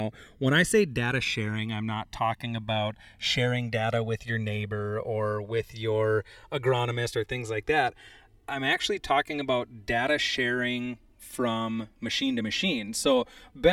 Now, when I say data sharing, I'm not talking about sharing data with your neighbor or with your agronomist or things like that. I'm actually talking about data sharing from machine to machine. So,